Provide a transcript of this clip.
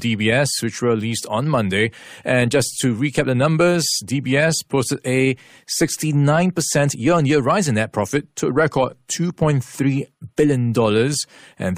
DBS, which were released on Monday. And just to recap the numbers, DBS posted a 69% year on year rise in net profit to a record $2.3 billion. And